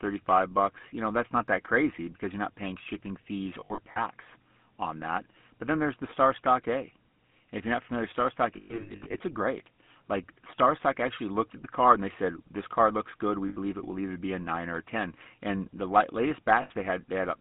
35 bucks. You know, that's not that crazy because you're not paying shipping fees or tax on that. But then there's the Star Stock A if you're not familiar, Star Stock A, it's it's a grade. Like Star Stock actually looked at the car and they said, "This car looks good. We believe it will either be a nine or a 10. And the latest batch they had, they had